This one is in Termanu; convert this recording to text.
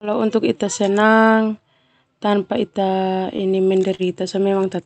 Ita senang tanpa ita menderita sona memang